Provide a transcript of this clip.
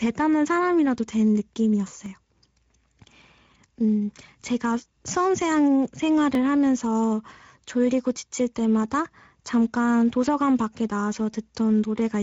대단한 사람이라도 된 느낌이었어요. 음, 제가 수험생 생활을 하면서 졸리고 지칠 때마다 잠깐 도서관 밖에 나와서 듣던 노래가